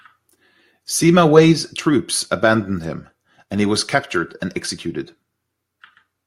Sima Wei's troops abandoned him, and he was captured and executed.